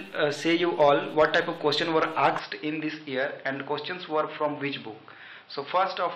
uh, say you all what type of question were asked in this year and questions were from which book. So first of